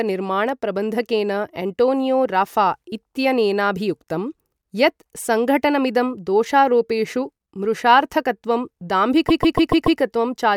अन्ताराष्ट्रियनिर्माणप्रबन्धकेन Antonio Rafa इत्यनेनाभियुक्तं यत् सङ्घटनमिदं दोषारोपेषु मृषार्थकत्वं दाम्भिकत्वं